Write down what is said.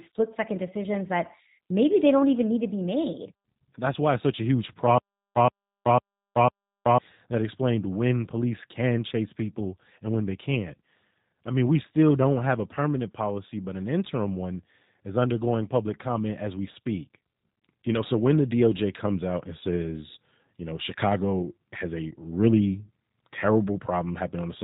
split second decisions that maybe they don't even need to be made that's why it's such a huge problem. that explained when police can chase people and when they can't. I mean, we still don't have a permanent policy, but an interim one is undergoing public comment as we speak. You know, so when the DOJ comes out and says, you know, Chicago has a really terrible problem happening on the